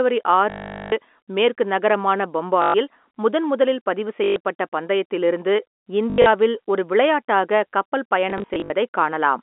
ஆறு மேற்கு நகரமான பம்பாயில் முதன்முதலில் பதிவுசெய்யப்பட்ட பந்தயத்திலிருந்து இந்தியாவில் ஒரு விளையாட்டாக கப்பல் பயணம் செய்வதைக் காணலாம்.